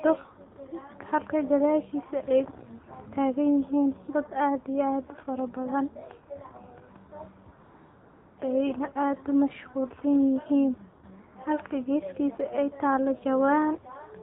halka gadashisa ay tagan yihin dad aad iyo aad u faro badan ayna aad u mashqul sanyihin halka gestisa ay talo jawan